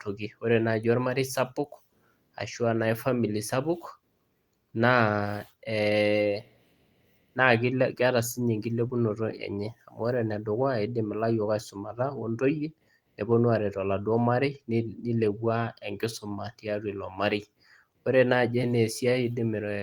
toki ore naaji ormarei sapuk ashua famili naaji sapuk naa keeta siininye enkilepunoto enye, amu ore enedukuya eidim laiyiok asumata ontoeyi ,neponu aret oladuo marei neilepu enkisuma tiatua oladuo marei .ore naaji tenaa esiai eidim